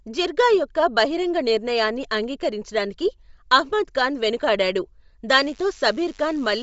జిర్గా యొక్క బహిరంగ నిర్ణయాన్ని అంగీకరించడానికి అహ్మద్ ఖాన్ వెనుకాడాడు, దానితో సబీర్ ఖాన్ మళ్లీ